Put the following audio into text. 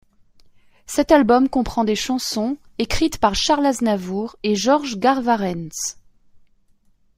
Ct album comprend des chansons écrites par Charles Aznavour et Georges Garvarentz.